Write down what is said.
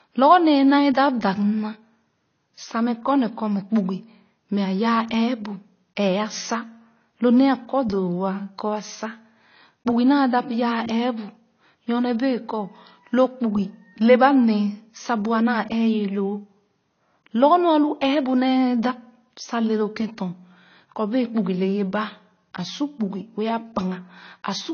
lorgor nee na ee dap dag mna sa mɛ kone kɔ mɛ kpugi mɛ yaa ɛɛbu ɛɛh a saa lo nee a kɔ doo-wo kɔ a saan kpugi naa dap yaa ɛɛbu nyor ne bee kɔ loo kpugi le ba nee sa bua naa ɛɛ-ye-loo lorgor nu a lo ɛɛbu nee dap sa le lo kèn tɔn kɔ bee kpugi le ye ba a su kpugi bee a paga a su